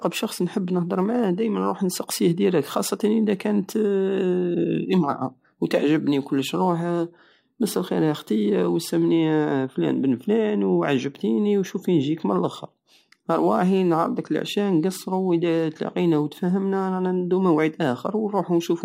بشخص نحب نهدر معاه نروح نسقسيه ديراكت خاصتا ادا كانت امرأة وتعجبني وكلش نروح مسالخير ختي وسمني فلان بن فلان وعجبتيني وشوفي نجيك مللخر ارواحي نعرضك للعشى نقسرو وادا تلاقينا وتفاهمنا ندو موعد اخر ونروحو ونشوفو